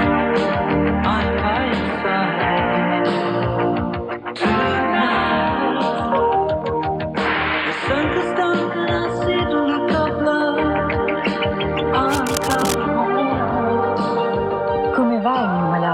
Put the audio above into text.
Come va il mio